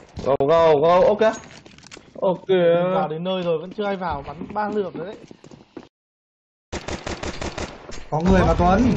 Go go go ok. Ok. Vào đến nơi rồi vẫn chưa ai vào bắn ba lượt đấy. Có người mà Tuấn.